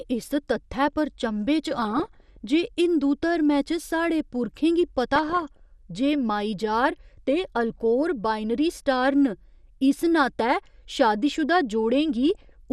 इस तत्थै पर चंभे च आं जे हिंदू धर्मै च साढ़े पुरखें गी पता हा जे माइजार ते अल्कोर बाइनरी स्टार न, इस नातै शादीशुदा जोड़ें गी